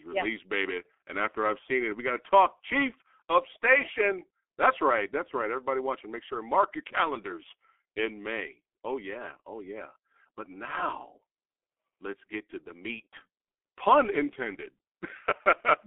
released, yeah. baby. And after I've seen it, we got to talk chief of station. That's right. That's right. Everybody watching, make sure mark your calendars in May. Oh, yeah. Oh, yeah. But now let's get to the meat. Pun intended.